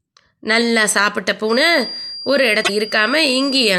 நல்லா சாப்பிட்ட பூனை ஒரு இடத்துல இருக்காமல் இங்கேயும்